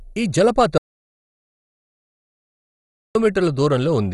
ఈ జలపాతం కిలోమీటర్ల దూరంలో ఉంది.